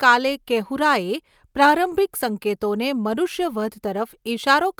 કાલે કૈહુરાએ પ્રારંભિક સંકેતોને મનુષ્યવધ તરફ ઇશારો